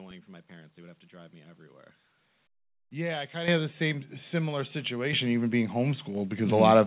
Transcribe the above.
annoying for my parents they would have to drive me everywhere yeah i kind of have the same similar situation even being homeschooled because mm-hmm. a lot of